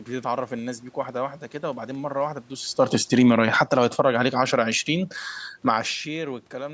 تبتدي تعرف الناس بيك واحده واحده كده وبعدين مره واحده تدوس ستارت ستريم رايح حتى لو هيتفرج عليك 10 20 مع الشير والكلام